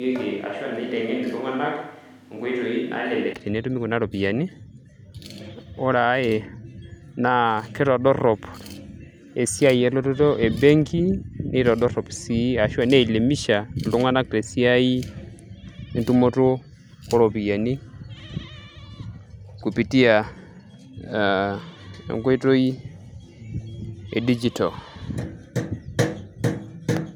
ashua naiteng'en iltung'anak inkoitoi nalelek tenetumi kuna ropiyiani ore ay naa kitodorrop esiai elototo e benki, nitodorrp sii ashua nielimisha iltung'anak tesiai entumoto ooropiyiani kupitia ee enkoitoi e digital.